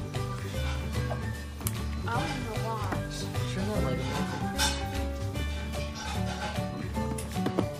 I want the watch. Sure that like